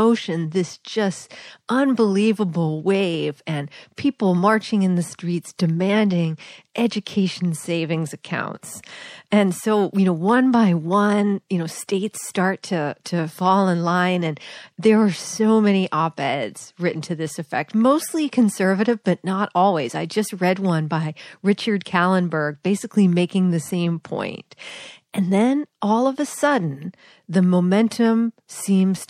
motion this just unbelievable wave and people marching in the streets demanding education savings accounts. And so, you know, one by one, you know, states start to to fall in line and there are so many op-eds written to this effect, mostly conservative but not always. I just read one by Richard Kahlenberg basically making the same point. And then all of a sudden, the momentum seems